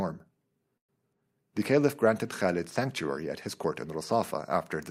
norm. The caliph granted Khalid sanctuary at his court in Rusafa after